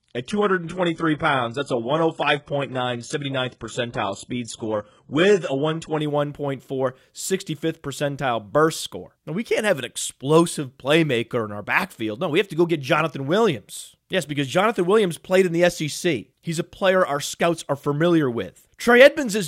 at 223 pounds, that's a 105.9, 79th percentile speed score with a 121.4, 65th percentile burst score. Now, we can't have an explosive playmaker in our backfield. No, we have to go get Jonathan Williams. Yes, because Jonathan Williams played in the SEC. He's a player our scouts are familiar with. Trey Edmunds is